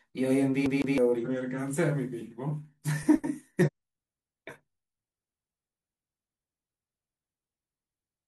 y hoy en día quiero mi alcance a mí mismo.